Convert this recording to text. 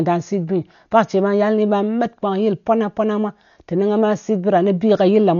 nda sit bi. Pak ce ɓa yal mɨni ɓe nga met kwang yɨl pwana pwana mwa teni nga ma sit bɨ ɗa, ni bi ka yɨl ɗa